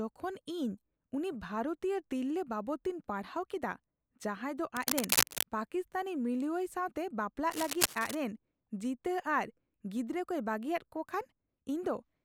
ᱡᱚᱠᱷᱚᱱ ᱤᱧ ᱩᱱᱤ ᱵᱷᱟᱨᱚᱛᱤᱭᱟᱹ ᱛᱤᱨᱞᱟᱹ ᱵᱟᱵᱚᱫ ᱛᱤᱧ ᱯᱟᱲᱦᱟᱣ ᱠᱮᱫᱟ ᱡᱟᱦᱟᱸᱭ ᱫᱚ ᱟᱡᱨᱮᱱ ᱯᱟᱠᱤᱥᱛᱟᱱᱤ ᱢᱤᱞᱩᱣᱟᱹᱭ ᱥᱟᱣᱛᱮ ᱵᱟᱯᱞᱟᱜ ᱞᱟᱹᱜᱤᱫ ᱟᱡᱨᱮᱱ ᱡᱤᱛᱟᱹ ᱟᱨ ᱜᱤᱫᱽᱨᱟᱹ ᱠᱚᱭ ᱵᱟᱹᱜᱤᱭᱟᱫ ᱠᱚᱣᱟ ᱠᱷᱟᱱ ᱤᱧᱫᱚ